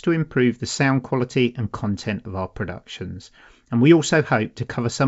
to improve the sound quality and content of our productions. And we also hope to cover some